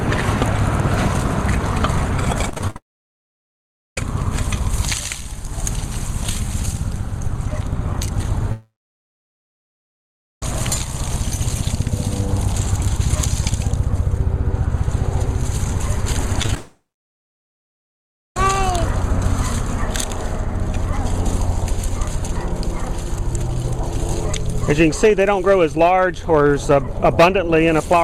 As you can see, they don't grow as large or as uh, abundantly in a flower